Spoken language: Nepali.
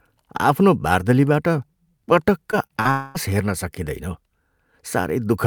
आफ्नो बार्दलीबाट पटक्क आकास हेर्न सकिँदैन। साह्रै दुःख